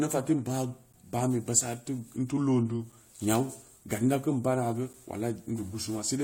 inda fatin baah baan be baah sa tun- inteu loondu nyau gad inda keun bana geu wallai in dug gusuma sedei